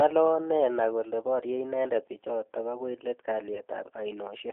Loonena kole borye inendet bichotok. akoi let kalyet ab ainoshek.